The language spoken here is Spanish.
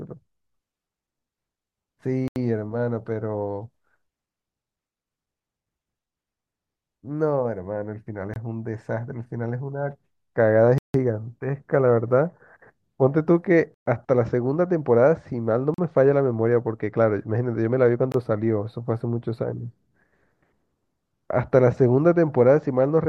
Sí, hermano, pero no, hermano, el final es un desastre, el final es una cagada gigantesca, la verdad. Ponte tú que hasta la segunda temporada, si mal no me falla la memoria, porque claro, imagínate, yo me la vi cuando salió, eso fue hace muchos años. Hasta la segunda temporada, si mal no